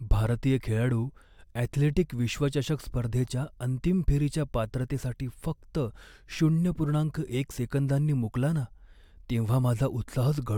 भारतीय खेळाडू ॲथलेटिक विश्वचषक स्पर्धेच्या अंतिम फेरीच्या पात्रतेसाठी फक्त शून्य पूर्णांक एक सेकंदांनी मुकला ना, तेव्हा माझा उत्साहच